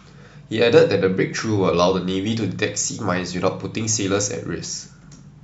he added that the breakthrough will allow the navy to detect sea mines without putting sailors at risk